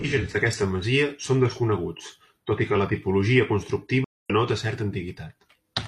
orígens d'aquesta masia són desconeguts, tot i que la tipologia constructiva denota certa antiguitat.